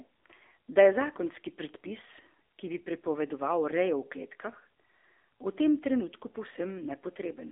da je zakonski predpis, ki bi prepovedoval rejo v kletkah, v tem trenutku povsem nepotreben.